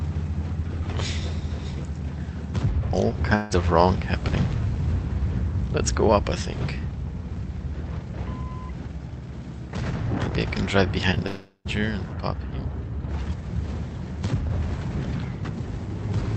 all kinds of wrong happening. Let's go up, I think. Maybe I can drive behind the badger and pop